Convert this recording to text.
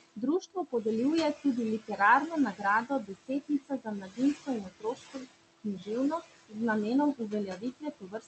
Društvo podeljuje tudi literarno nagrado desetnica za mladinsko in otroško književnost z namenom uveljavitve tovrstnega